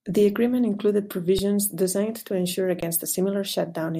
The agreement included provisions designed to ensure against a similar shutdown